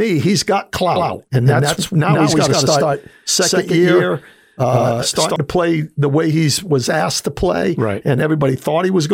me, he's got clout, and that's now he's got to start second year. Uh, starting to play the way he was asked to play, right. and everybody thought he was going